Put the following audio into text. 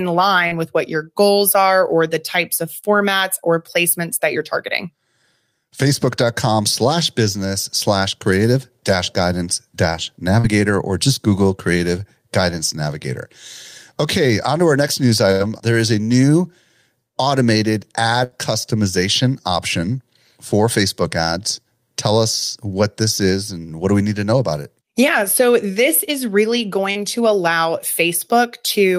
line with what your goals are or the types of formats or placements that you're targeting. Facebook.com slash business slash creative dash guidance dash navigator, or just Google creative guidance navigator. Okay, on to our next news item. There is a new automated ad customization option for Facebook ads. Tell us what this is and what do we need to know about it? Yeah. So this is really going to allow Facebook to